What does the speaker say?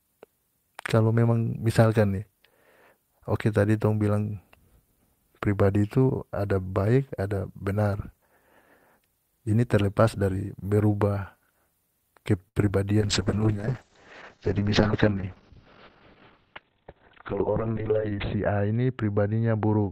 kalu memang misalkan ni oke tadi tong bilang pribadi itu ada baik ada benar ini terlepas dari merubah kepribadian sepenuhnya e jadi misalkan ni kalu orang nilai si a ini pribadinya buruk.